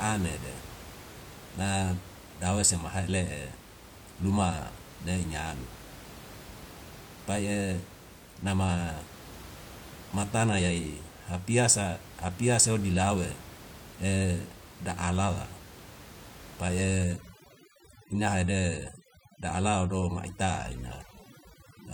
ane de, na dawese mahale luma le ina alu. Pai nama matana ya'i hapiasa, hapiasa odilawe da alala pai ina hede da alala do ma ita ina